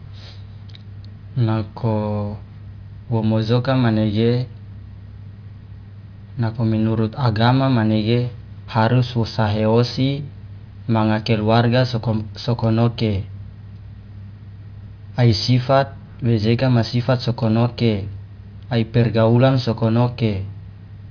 Nako womojoka manege nako menurut agama manege harus wo sahe osi manga keluarga soko sokonoke ai sifat wejeka ma sifat sokonoke ai pergaulan sokonoke